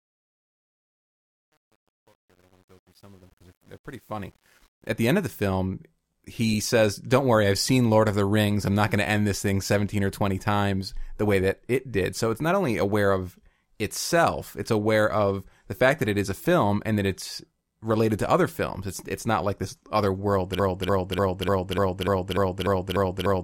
film, um, I, I've got a list of quotes here that I want to go through some of them because they're they're pretty funny. At the end of the film, he says, "Don't worry, I've seen Lord of the Rings. I'm not going to end this thing 17 or 20 times the way that it did." So it's not only aware of itself, it's aware of the fact that it is a film and that it's related to other films. It's it's not like this other world that